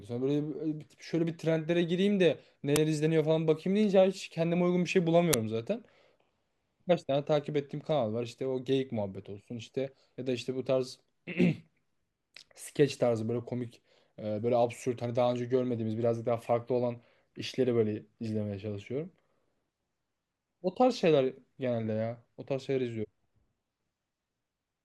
ediyorsun. Hani Böyle böyle bir- şöyle bir trendlere gireyim de neler izleniyor falan bakayım deyince hiç kendime uygun bir şey bulamıyorum zaten. Kaç tane takip ettiğim kanal var. İşte o geyik muhabbet olsun işte ya da işte bu tarz skeç tarzı böyle komik e, böyle absürt hani daha önce görmediğimiz birazcık daha farklı olan işleri böyle izlemeye çalışıyorum. O tarz şeyler genelde ya. O tarz şeyler izliyorum.